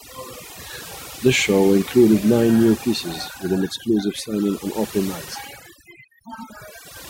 The show included nine new pieces, with an exclusive signing on opening night.